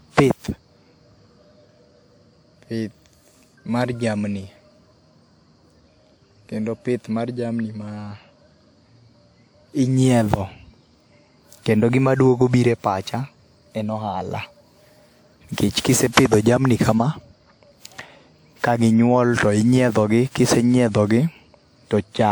pith, eeh, mar jamni. Kendo pith mar jamni ma inyiedho, kendo gima duogo biro e pacha en ohala nikech kisepidho jamni kama ka ginyuol to inyiedho gi, ka isenyiedho gi to